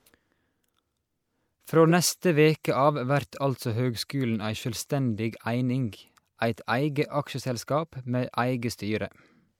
Frå neste veke av vert altså høgskulen ei sjølvstendig eining, eit eige aksjeselskap med eige styre.